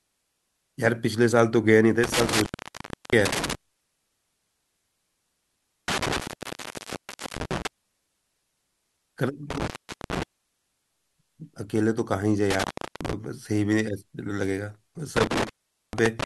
यार पिछले साल तो गया नहीं था कर अकेले तो कहाँ ही जाए अब सही भी ऐसे लगेगा